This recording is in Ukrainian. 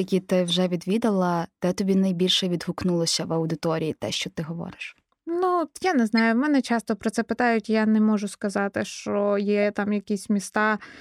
які ти вже відвідала, де тобі найбільше відгукнулося в аудиторії те, що ти говориш? Ну, я не знаю. Мене часто про це питають. Я не можу сказати, що є там якісь міста,